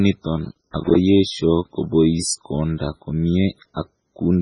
niton angoyesho kobois konda komie ak kundit